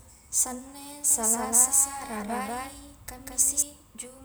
Sanneng, salasa, rabai, kammisi,